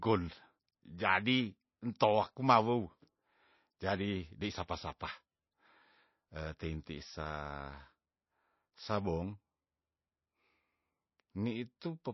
jadi ntoak mawuw jadi dein sapa sapa teinti sa sabong nitu